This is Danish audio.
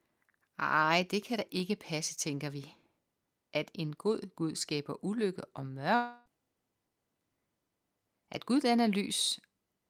Ej, det kan da ikke passe, tænker vi, at en god Gud skaber ulykke og mørke at Gud danner lys